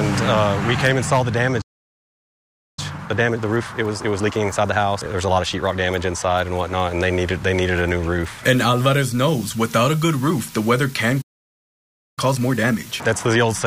uh, we came and saw the damage. The damage, the roof, it was it was leaking inside the house. There was a lot of sheetrock damage inside and whatnot, and they needed they needed a new roof. And Alvarez knows without a good roof, the weather can cause more damage. That's the old